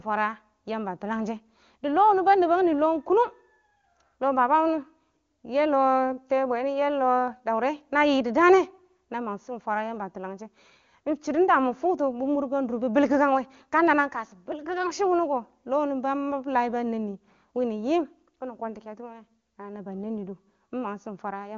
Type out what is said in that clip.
fwara Yamba tʊlanshɛ. Lɔ wɪnɪ ba nɛbang nɪ ɪng lɔ kʊnʊng, wɪ baba wʊnɪ yɛ, wɪ lɔ tɛe, bwɛnɪ, yɛ lɔ Daʊrɛ, na yɪ dɪ daan nɛ, na mangtɪshɪm fwara Yamba tʊlanshɛ. ɪng shɪdɔn da mɪ fʊktɔ bɪ mʊrkɪkang dʊr bɪ bɪlkang wɛ, ka nana ɪng kashɔ bɪlkɪkangshɪ wʊnɔ kɔ, lɔ wʊnɪ ba mab layɪ ba nɛɛn nɪ wɪ, wɪ nɪ yɪm nɪ kɔntɔ kɛtɔ wʊnɪ, na naba nɛnnɪ dʊ, mɪ mangtɪshɪm fwara